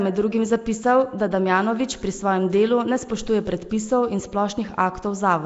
med drugim zapisal, da Damjanovič pri svojem delu ne spoštuje predpisov in splošnih aktov